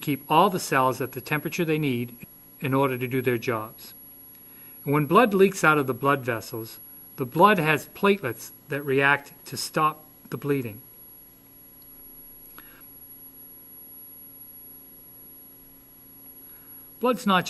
keep all the cells at the temperature they need in order to do their jobs. And when blood leaks out of the blood vessels, the blood has platelets that react to stop the bleeding. Blood's not